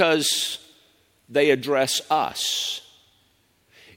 because they address us.